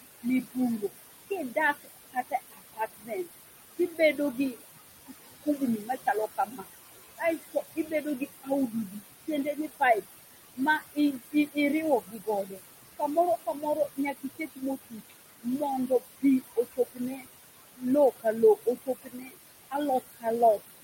mipuro. Kidak kata e apartment tibedogi kubni machalo kama kaesto ibedogi aududut tiendeni pipes ma i iriwogi godo. Kamoro kamoro nyaka iket motuch mondo pii ochopne loo ka loo ochopne alot ka alot